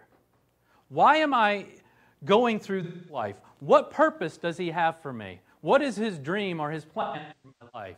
Why am I going through life? What purpose does He have for me? What is his dream or his plans for my life?